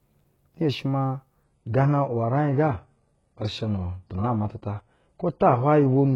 Nhenshi maa, gana iwɛ uraiɧ ga i shɛ nu tuna ma tu ta. Kwo ta hwajɛ bwonu,